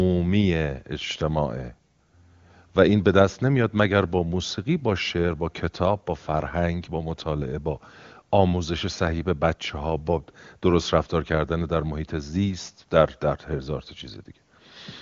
عمومی اجتماعه و این به دست نمیاد مگر با موسیقی با شعر با کتاب با فرهنگ با مطالعه با آموزش صحیح به بچه ها با درست رفتار کردن در محیط زیست در در هزار تا چیز دیگه